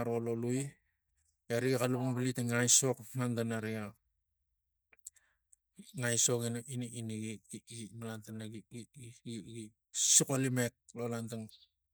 aro lo lui eriga xalapang vili tang aisok malan tana niga tang aisok ina- ina- ina gi- gi malan tana gi- gi- gi soloxi mek lo lantang